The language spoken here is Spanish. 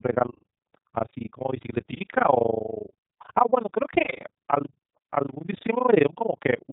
regalo así como bicicletica o... Ah, bueno, creo que al- algún diciembre me dieron como que